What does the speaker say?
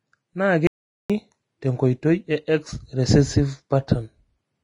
naa te nkoitoi e X recessive pattern.